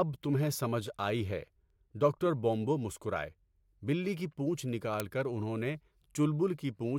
اب تمہیں سمجھ آئی ہے، ڈاکٹر بومبو مسکرائے۔ بلّی کی پونچھ نکال کر انہوں نے چلبل کی پونچھ